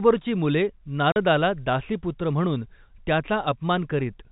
बरोबरची मुले नारदाला 'दासीपुत्र' म्हणून त्याचा अपमान करीत.